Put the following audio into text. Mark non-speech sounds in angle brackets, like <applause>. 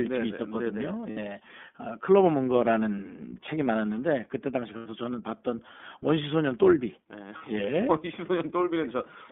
네, 집이 네, 있었거든요. 네네. 네. 예, 어, 클로버 문거라는 책이 많았는데 그때 당시 가서 저는 봤던 원시소년 똘비. 네. 예, <laughs> 원시소년 똘비는 저